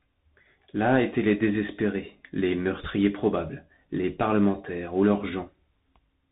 Là étaient les désespérés, les meurtriers probables, les parlementaires ou leurs gens.